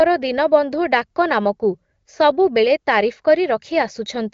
ଦୀନବନ୍ଧୁ ଡାକ ନାମକୁ, ସବୁବେଳେ ତାରିଫ୍ କରି ରଖି ଆସୁଛନ୍ତି